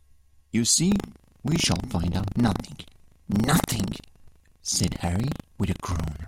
"You see, we shall find out nothing — nothing," said Harry, with a groan.